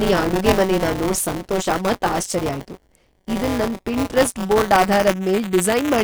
ಮನೆಯ ಅಡುಗೆಮನೆನ ನೋಡ್ ಸಂತೋಷ ಮತ್ ಆಶ್ಚರ್ಯ ಆಯ್ತು - ಇದನ್ ನನ್ ಪಿಂಟರೆಸ್ಟ್ ಬೋರ್ಡ್ ಆಧಾರದ ಮೇಲ್ ಡಿಸೈನ್